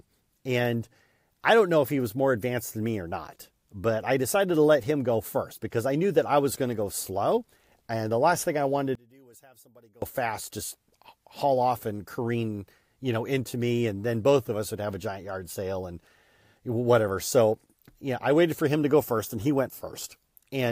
and I don't know if he was more advanced than me or not but I decided to let him go first because I knew that I was going to go slow. And the last thing I wanted to do was have somebody go fast, just haul off and careen, you know, into me. And then both of us would have a giant yard sale and whatever. So, yeah, I waited for him to go first and he went first. And